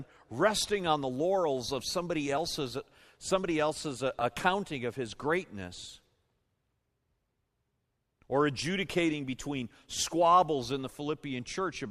resting on the laurels of somebody else's, somebody else's accounting of his greatness, or adjudicating between squabbles in the Philippian church